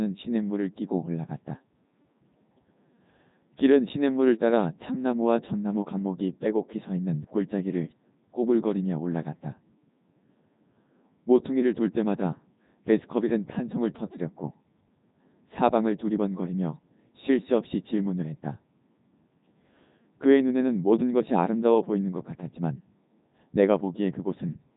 시냇물을 끼고 올라갔다. 길은 시냇물을 따라 참나무와 전나무 감목이 빼곡히 서 있는 골짜기를 꼬불거리며 올라갔다. 모퉁이를 돌 때마다 베스커빌은 탄성을 터뜨렸고 사방을 두리번거리며 쉴 새 없이 질문을 했다. 그의 눈에는 모든 것이 아름다워 보이는 것 같았지만 내가 보기에 그곳은